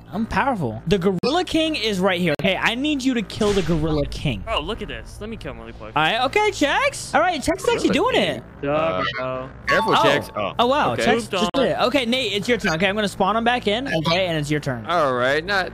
I'm powerful. The Gorilla King is right here, okay? I need you to kill the Gorilla King. Oh, look at this. Let me kill him really quick. All right, okay, Chex. All right, Chex is actually doing King. it. Yeah, bro. Air Careful, oh. Oh, oh wow. Okay. just did it. Okay, Nate, it's your turn. Okay, I'm going to spawn him back in. Okay, and it's your turn. All right. Nah,